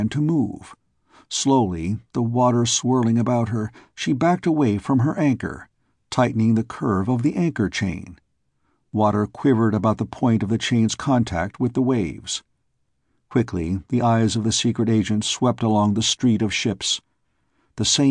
to move. Slowly, the water swirling about her, she backed away from her anchor, tightening the curve of the anchor chain. Water quivered about the point of the chain's contact with the waves. Quickly, the eyes of the secret agent swept along the street of ships. The same